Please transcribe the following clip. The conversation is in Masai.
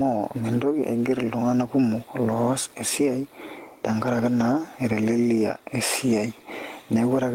mintoki aigerr iltung'anak kumok loos ena siai tenkaraki naa eteleliaa esiai neeku ore ake